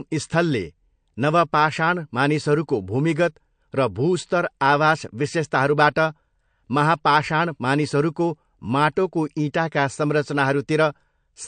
स्थलले नवपाषाण मानिसहरूको भूमिगत र भूस्तर आवास विशेषताहरूबाट महापाषाण मानिसहरूको माटोको इँटाका संरचनाहरूतिर